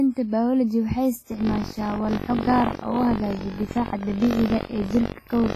bayooloji waxay isticmaashaa walxo gaar ah oo hagaajiya difaaca dabiiciga ah ee jirka ee ka